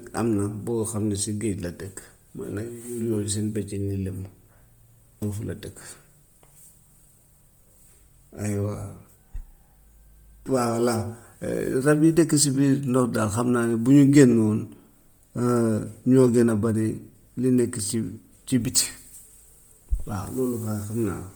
am na boo xam ne si géej la dëkk. Man nag foofu la dëkk aywa waaw laa rab yi dëkk si biir ndox daal xam naa ne bu ñu génnoon ñoo gën a bari li nekk si ci bitti waaw loolu daal xam naa ko.